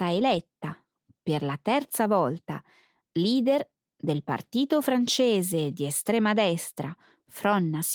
eletta per la terza volta leader del partito francese di estrema destra Front